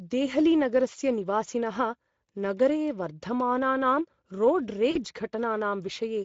देहलीनगरस्य निवासिनः नगरे वर्धमानानां रोड् रेज् घटनानां विषये